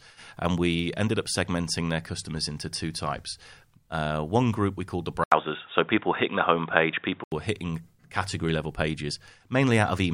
And we ended up segmenting their customers into two types. Uh, one group we called the browsers, so people hitting the homepage, people hitting category level pages, mainly out of